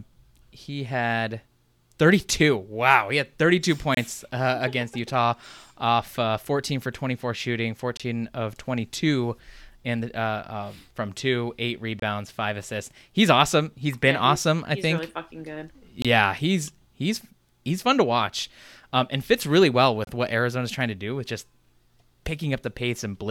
he had 32. Wow. He had 32 points uh, against Utah off uh, 14 for 24 shooting, 14 of 22 and uh, um, from two, eight rebounds, five assists. He's awesome. He's been yeah, he's, awesome, I think. He's really fucking good. Yeah, he's he's he's fun to watch. Um, and fits really well with what Arizona's trying to do with just picking up the pace and